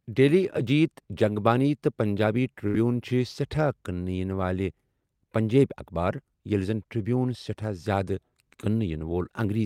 daily Ajit, Jag Bani تہٕ Punjabi Tribune چھِ سہٹھاہ كٕننہٕ ینہٕ وٲلہِ پجبیبہِ اخبار یلہِ زن ٹرِ٘بیوُن سہٹھاہ زیادٕ كننہٕ ینہٕ وول انگریزی